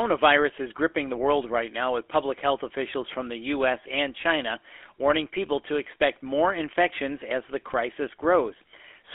coronavirus is gripping the world right now, with public health officials from the U.S. and China warning people to expect more infections as the crisis grows. So,